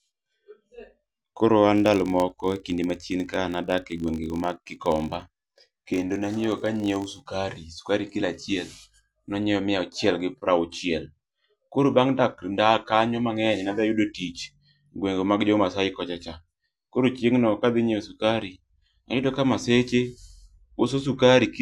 Koro an ndalo moko e kinde machien ka nadak e gwenge go mag Gikomba. Kendo ka nyieo sukari, skari kila chiel nwanyieo mia auchiel gi pruachiel. Koro bang' nda dak kanyo mang'eny nadhia ayudo tich gwengego mag jomasai kochacha. Koro chieng' no kadhi nyieo sukari, tayudo ka maseche uso sukari